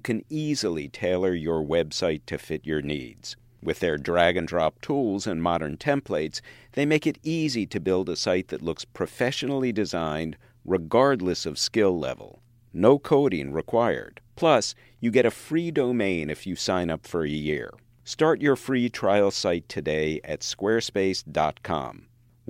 can easily tailor your website to fit your needs. With their drag and drop tools and modern templates, they make it easy to build a site that looks professionally designed regardless of skill level. No coding required. Plus, you get a free domain if you sign up for a year. Start your free trial site today at squarespace.com.